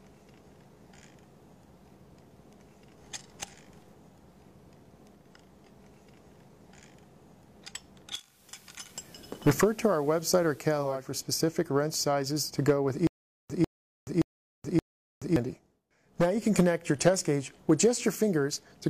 Refer to our website or catalog for specific wrench sizes to go with each handy. Now you can connect your test gauge with just your fingers to